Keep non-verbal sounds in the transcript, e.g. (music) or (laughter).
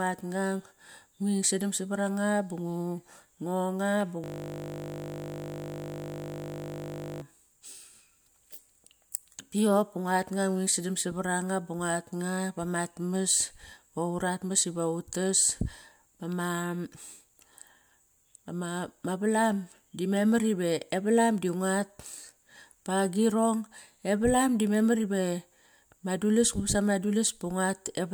nguat nga, ngu ing sadam savar anga bungu ngonga ba (hesitation) tapiok ba nguat nga. Nguing sadam savar anga ba nguat nga vamat mas. Va urat mas iva utas. Ama valam di memar ive. e valam di nguat bagirong. E valam di memar ive ma dulas ngu vas ama dulas ba nguat e